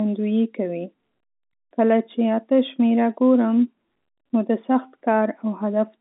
ښکارندويي کوي. کله چې ۸ شمېره ګورم، نو د سخت کار او هدف